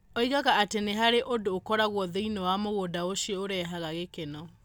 Oigaga atĩ nĩ harĩ ũndũ ũkoragwo thĩinĩ wa mũgũnda ũcio ũrehaga gĩkeno.